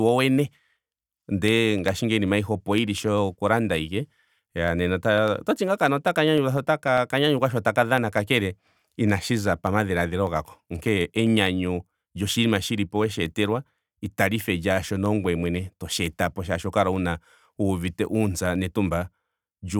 wowene. ndele ngaashingeyi iinima ayihe opo yili shoye oku landa ashike. iyaa ototi ngaa okanona otaka nyanyukwa shaashi oka nyanyukwa sho taka dhana. kakele inashi za pamadhiladhilo gako. Onkene enyanyu lyoshinina shilipo weshi etelwa itali lyaashono ongweye mwene toshi etapo shaashi oho kala wuna. wuuvite uuntsa netumba